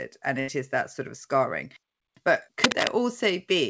and it is that sort of scarring. But could there also